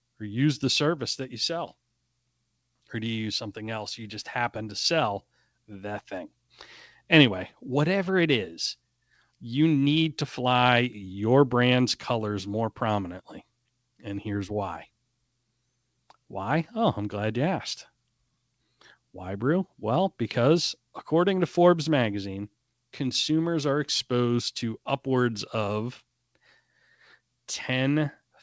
or use the service that you sell? Or do you use something else? You just happen to sell that thing. Anyway, whatever it is, you need to fly your brand's colors more prominently. And here's why. Why? Oh, I'm glad you asked. Why, Bru? Well, because according to Forbes magazine, consumers are exposed to upwards of 10,000